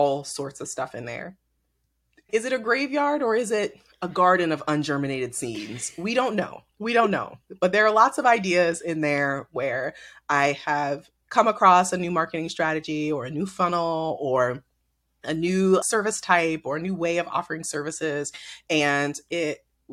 all sorts of stuff in there. Is it a graveyard or is it a garden of ungerminated seeds? We don't know. We don't know. But there are lots of ideas in there where I have come across a new marketing strategy or a new funnel or a new service type or a new way of offering services. And it